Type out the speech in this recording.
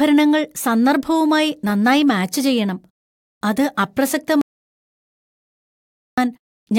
ആഭരണങ്ങൾ സന്ദർഭവുമായി നന്നായി മാച്ച് ചെയ്യണം . അത് അപ്രസക്തമോ തോന്നാൻ